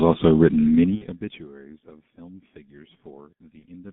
also written many obituaries of film figures for "The Independent".